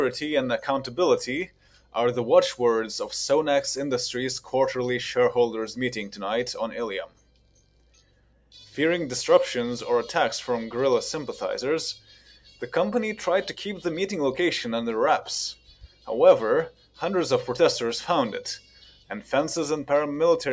and accountability are the watchwords of Sonax Industries' quarterly shareholders meeting tonight on Ilium. Fearing disruptions or attacks from guerrilla sympathizers, the company tried to keep the meeting location under wraps. However, hundreds of protesters found it, and fences and paramilitary